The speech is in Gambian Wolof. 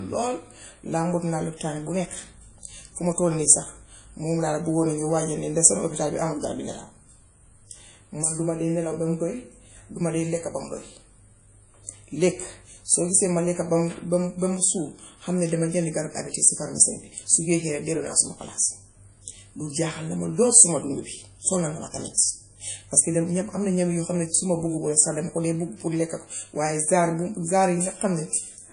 lool. Làmbatu naa loppitaal bu nekk fu ma tollu nii sax, moom laa da bugg a ñëw waajal nii sax ndax seen oppitaal bi amul gfarabi nelaw. Man duma de nelaw bam doy, duma de lekk bam doy. Lekk, soo gisee ma lekk bam bam bam suur xam ni dama jënd garab appétit ci pharmacie bi. Su jeexee rekk dellu naa suma palaas. Loolu jaaxal na ma lool suma dundu bi, sonal na ma tamit paska am na ñam yoo xam ni su ma ko buggee sax dama ko dee bugg pour lekk ko waaye genre genre yi nga xam ni